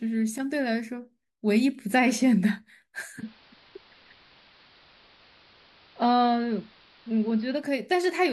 就是相对来说唯一不在线的。呃，嗯，我觉得可以，但是他有